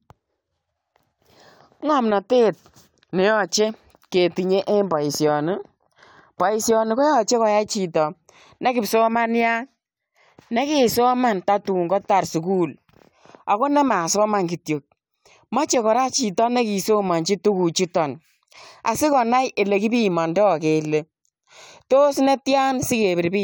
Ngamnatet neyachei ketinyei en boisioni boisioni ko yachei koyai chitoo ne kipsomaniat nekisomaan tatuun kotaar sugul ago ne masomaan kityoi machei kora chitoo nekisomanjii tuguuk chutoon asikonai ole kipimandai kele tos netyaan sigebiir